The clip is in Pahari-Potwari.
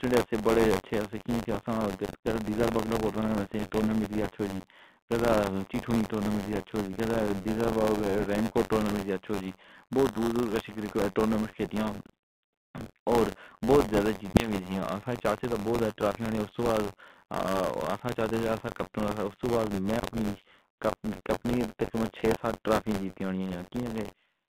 بڑے چنگے نیں، ہم نے ٹورنامنٹ دیا سی؟ نہیں، نہیں آکھیا سی کہ ہم ٹورنامنٹ وچ آپس وچ بہت دور دور دے میچ کھیڈے تے بہت زیادہ جتے نیں۔ چاچا دے کول بہت ساریاں ٹرافیاں نیں، تے چاچا کپتان وی سی۔ اس دے بعد میں اپنی کپتانی وچ تقریباً چھ سات ٹرافیاں جتیاں نیں،